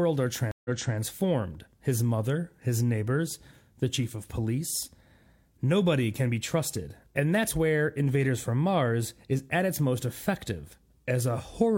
world are transformed his mother, his neighbors, the chief of police. Nobody can be trusted, and that's where Invaders from Mars is at its most effective as a horror